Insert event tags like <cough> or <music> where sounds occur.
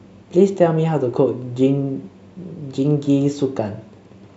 please tell me how to cook <unintelligible> Jingisukan